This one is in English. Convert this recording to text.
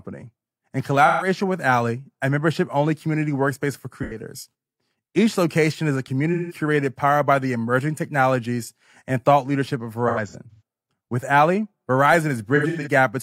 company. In collaboration with Alley, a membership only community workspace for creators. Each location is a community curated powered by the emerging technologies and thought leadership of Verizon. With Alley, Verizon is bridging the gap